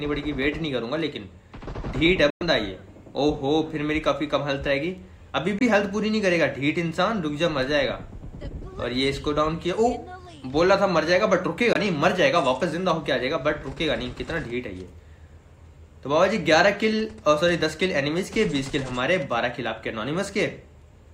पड़ेगी वेट नहीं करूँगा लेकिन ढीट है बंदा ये ओहो फिर मेरी काफ़ी कम हेल्थ रहेगी अभी भी हेल्थ पूरी नहीं करेगा ढीठ इंसान रुक जा मर जाएगा और ये इसको डाउन किया ओ बोला था मर जाएगा बट रुकेगा नहीं मर जाएगा वापस जिंदा होके आ जाएगा बट रुकेगा नहीं कितना ढीट है ये तो बाबा जी ग्यारह किल और सॉरी दस किल एनिमीज के बीस किल हमारे बारह किल आपके अनोनिमस के